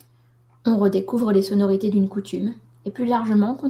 On redécouvre les sonorités d’une Coutume et plus largement